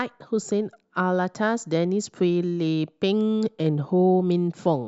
Hussein Alatas Denise Phua Lay Peng and Ho Minfong